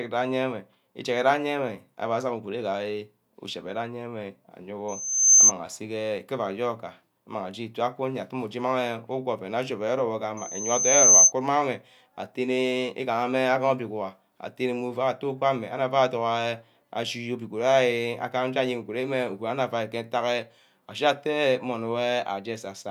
mme íshime avìa avai